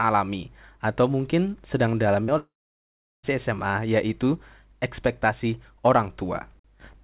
alami atau mungkin sedang dialami masih SMA, yaitu ekspektasi orang tua.